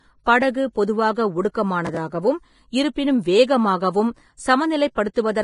படகு பொதுவாக ஒடுக்கமானதாகவும், இருப்பினும் வேகமாகவும் சமநிலைப்படுத்துவதற்குக்